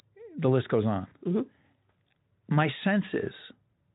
The list goes on. Mm-hmm my sense is